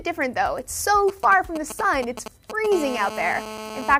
different though. It's so far from the sun, it's freezing out there. In fact,